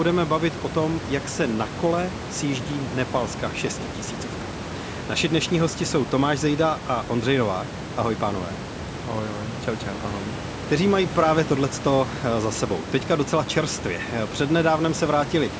budeme bavit o tom, jak se na kole sjíždí nepalská šestitisícovka. Naši dnešní hosti jsou Tomáš Zejda a Ondřej Novák. Ahoj pánové. Ahoj, ahoj. Čau, čau, ahoj. Kteří mají právě tohleto eh, za sebou. Teďka docela čerstvě. Přednedávnem se vrátili